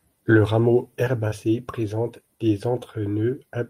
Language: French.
Le rameau herbacé présente des entre-nœuds